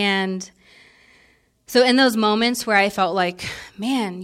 And so, in those moments where I felt like, man,